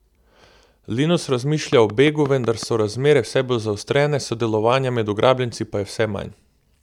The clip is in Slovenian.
Linus razmišlja o begu, vendar so razmere vse bolj zaostrene, sodelovanja med ugrabljenci pa je vse manj.